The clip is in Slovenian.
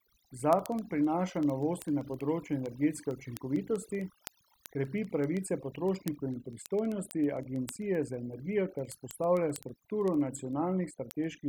Zakon prinaša novosti na področju energetske učinkovitosti, krepi pravice potrošnikov in pristojnosti agencije za energijo ter vzpostavlja strukturo nacionalnih strateških